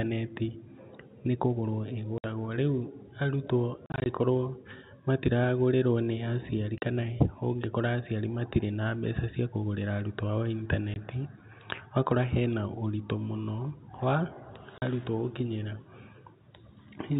intaneti nĩ kũgũrwo ĩgũragwo rĩu arutwo mangĩkorwo matiragũrĩrwo nĩ aciari kana ũngkora aciari matirĩ na mbeca cia kũgũrĩra arutwo ao itananeti. Ũgakora hena ũritũ mũno wa arutwo gũkinyĩra